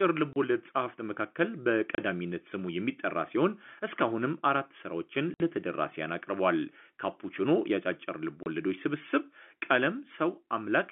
ልቦለድ ጸሐፍት መካከል በቀዳሚነት ስሙ የሚጠራ ሲሆን እስካሁንም አራት ስራዎችን ለተደራሲያን አቅርቧል። ካፑችኖ የአጫጭር ልቦለዶች ስብስብ፣ ቀለም ሰው አምላክ